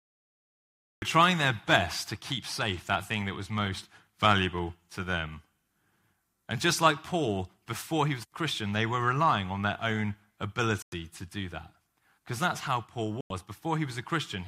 trying their best to keep safe that thing that was most valuable to them. And just like Paul, before he was a Christian, they were relying on their own ability to do that. Because that's how Paul was. Before he was a Christian,